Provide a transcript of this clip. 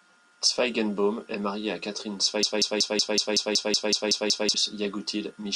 Tsvaygenbaum est marié à Catherine Tsvaygenbaum, russe Yagutil